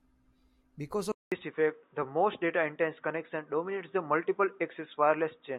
Because of this effect, the most data-intense connection dominates the multiple-access wireless channel.